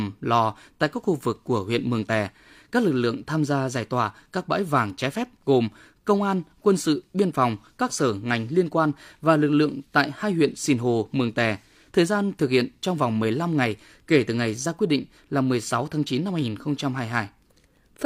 lò tại các khu vực của huyện Mường Tè. Các lực lượng tham gia giải tỏa các bãi vàng trái phép gồm công an, quân sự, biên phòng, các sở ngành liên quan và lực lượng tại hai huyện Sìn Hồ, Mường Tè. Thời gian thực hiện trong vòng 15 ngày kể từ ngày ra quyết định là 16 tháng 9 năm 2022.